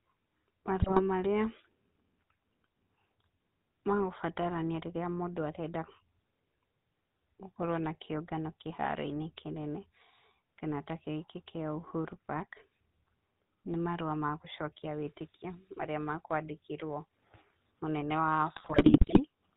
Marũa marĩa, magũbatarania rĩrĩa mũndũ arenda gũkorwo na kĩũngano kĩharo-inĩ kĩnene kana ta gĩkĩ kĩa Uhuru Park, nĩ marũa ma gũcokia wĩtĩkia marĩa makwandĩkĩrwo mũnene wa borithi,